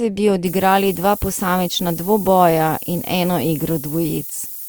bi odigrali dva posamična dvoboja in eno igro dvojic.